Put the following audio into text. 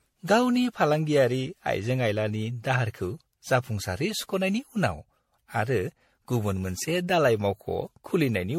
गावनि फालांगियारि आइजें-आइलानि दाहारखौ जाफुंसारै सुख'नायनि उनाव आरो गुबुन मोनसे दालाय-मावख' खुलिनायनि